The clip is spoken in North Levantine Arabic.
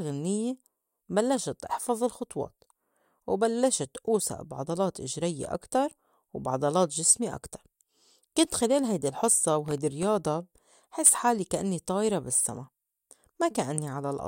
غنيّة بلّشت إحفظ الخطوات وبلّشت إوسئ بعضلات إجريّة أكتر وبعضلات جسمي أكتر. كنت خِلال هيدي الحصّة وهيدي الرياضة حس حالي كإنّي طايرة بالسّما ما كإنّي على الأرض،